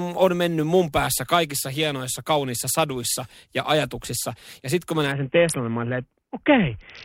on mennyt mun päässä kaikissa hienoissa, kauniissa saduissa ja ajatuksissa. Ja sitten kun mä näin sen Teslan, niin mä olin, että okei.